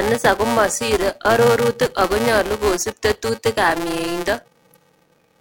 kanisa komosire aroorutik Ako nyolu kosip tetutiikaab myeindo